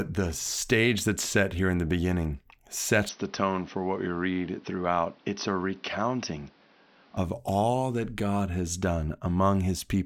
the stage that's set here in the beginning sets the tone for what we read throughout. It's a recounting of all that God has done among his people